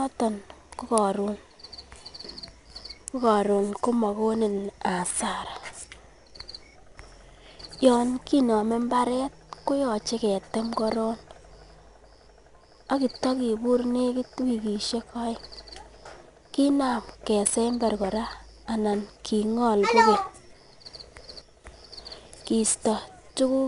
noton ko korun ko korun komokonin asara. Yon kinome imbaret koyoche ketem korong ak kitakibur nekit wikishek oeng kinam kesembee koraa angol kogeny kisto tukuk